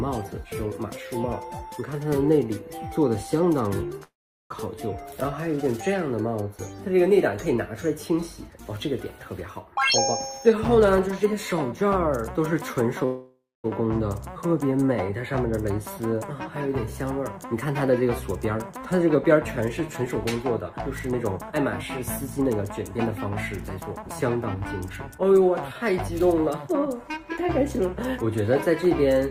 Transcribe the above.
帽子，这种马术帽，你看它的内里做的相当考究，然后还有一顶这样的帽子，它这个内胆可以拿出来清洗，哦，这个点特别好，超棒。最后呢，就是这些手绢儿都是纯手工的，特别美，它上面的蕾丝，还有一点香味儿。你看它的这个锁边儿，它的这个边儿全是纯手工做的，就是那种爱马仕丝巾的那个卷边的方式在做，相当精致。哎呦，我太激动了。太开心了！我觉得在这边